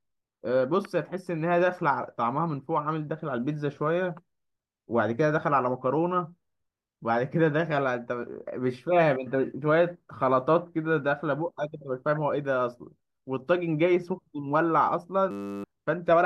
آه، بص هتحس انها داخله على- طعمها من فوق عامل داخل على البيتزا شويه وبعد كده دخل على مكرونه وبعد كده دخل انت مش فاهم انت شويه خلطات كده داخله بقك انت مش فاهم هو ايه ده اصلا والطاجن جاي سخن مولع اصلا فانت ولا